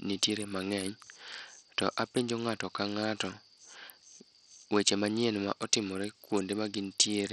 nitie mang'eny, to apenjo ng'ato ka ng'ato weche manyien ma otimore kuonde ma gintiere.